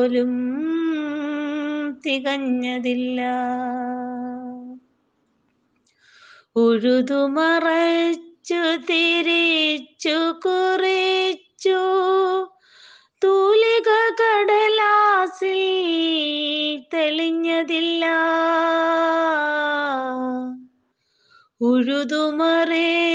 തികഞ്ഞതില്ല ഉഴുതുമറച്ചു തിരിച്ചു കുറിച്ചു തൂലിക കടലാസിൽ തെളിഞ്ഞതില്ല ഉഴുതുമറിച്ചു